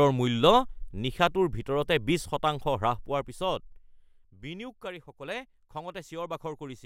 মূল্য নিশাটোৰ ভিতৰতে ২০% হ্ৰাস পোৱাৰ পিছত বিনিয়োগকাৰীসকলে খঙতে চিঞৰ-বাখৰ কৰিছিল।